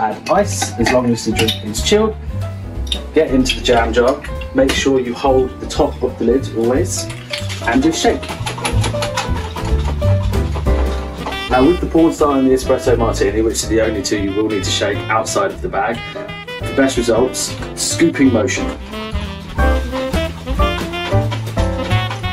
add ice as long as the drink is chilled get into the jam jar, make sure you hold the top of the lid always, and just shake. Now with the porn star and the espresso martini, which are the only two you will need to shake outside of the bag, for best results, scooping motion.